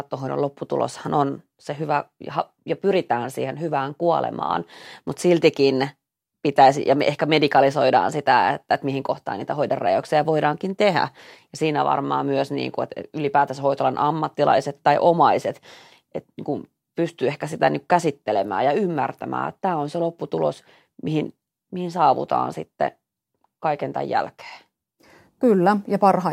saattohoidon lopputuloshan on se hyvä ja pyritään siihen hyvään kuolemaan, mutta siltikin pitäisi, ja me ehkä medikalisoidaan sitä, että, että mihin kohtaan niitä hoidonrajouksia voidaankin tehdä. Ja siinä varmaan myös niin kuin, että ylipäätänsä hoitolan ammattilaiset tai omaiset että niin kuin pystyy ehkä sitä niin käsittelemään ja ymmärtämään, että tämä on se lopputulos, mihin, mihin saavutaan sitten kaiken tämän jälkeen. Kyllä, ja